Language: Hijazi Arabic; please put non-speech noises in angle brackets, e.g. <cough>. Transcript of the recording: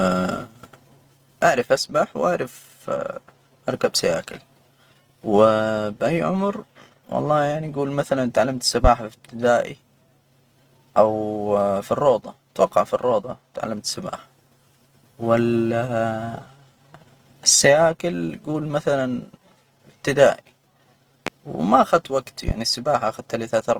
أسبح، وأعرف، أركب سياكل. وبأي عمر؟ والله يعني جول مثلا تعلمت السباحة في إبتدائي. أو في الروضة، أتوقع في الروضة، تعلمت السباحة. وال <hesitation> السياكل جول مثلا ابتدائي، وما أخذت وجت يعني السباحة أخدت لى ثلاثة،